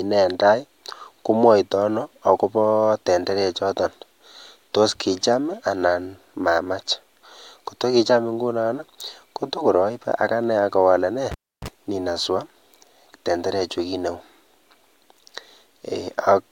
en taii komwoitoo anoo akoboo tendereechoton, toos kicham i anan mamach, kotkokicham ng'unon i kotokor oibee ak anee akibole nee?, nenaswaa tenderechu kiit neuu, ak